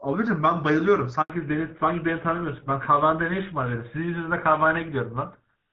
Abicim ben bayılıyorum. Sanki beni sanki beni tanımıyorsun. Ben kahvehanede ne işim var benim? Sizin yüzünüzden kahvehaneye gidiyorum lan.